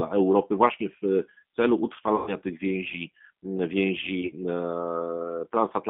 dla Europy, właśnie w celu utrwalania tych więzi, więzi